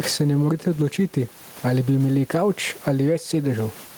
se ne morete odločiti, ali bi imeli kavč ali več sedežev.